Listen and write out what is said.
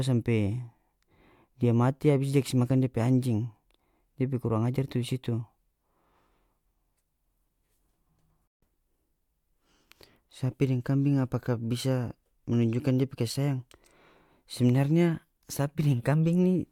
sampe dia mati abis dia kas makan dia pe anjing depe kurang ajar tu di situ sapi deng kambing apakah bisa menunjukan depe kasih sayang sebenarnya sapi deng kambing ni